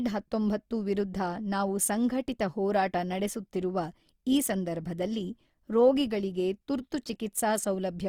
ಹತೊಂಬತ್ತು ವಿರುದ್ಧ ನಾವು ಸಂಘಟಿತ ಹೋರಾಟ ನಡೆಸುತ್ತಿರುವಈ ಸಂದರ್ಭದಲ್ಲಿ ರೋಗಿಗಳಿಗೆ ತುರ್ತು ಚಿಕಿತ್ಸಾ ಸೌಲಭ್ಯವನ್ನು